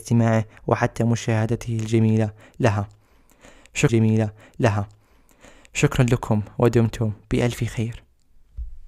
واستماعه وحتى مشاهدته الجميلة لها شكرا لكم ودمتم بألف خير